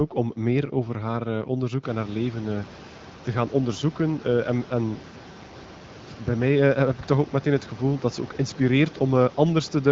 ook om meer over haar onderzoek en haar leven te gaan onderzoeken. En, en, bij mij heb ik toch ook meteen het gevoel dat ze ook inspireert om anders te